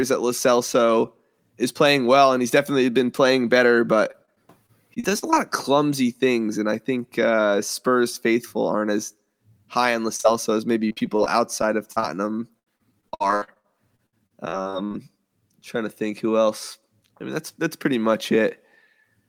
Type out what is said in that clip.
is that Lo Celso is playing well, and he's definitely been playing better, but he does a lot of clumsy things, and I think uh, Spurs faithful aren't as high on Lo Celso as maybe people outside of Tottenham are. Um, trying to think who else. I mean, that's that's pretty much it.